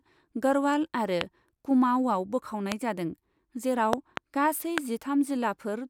गढ़वाल आरो कुमाऊआव बोखावनाय जादों, जेराव गासै जिथाम जिल्लाफोर